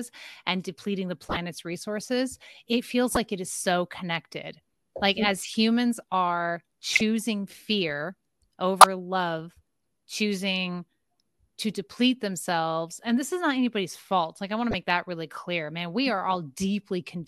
and depleting the planet's resources. It feels like it is so connected. Like mm-hmm. as humans are choosing fear over love, choosing to deplete themselves. And this is not anybody's fault. Like, I want to make that really clear. Man, we are all deeply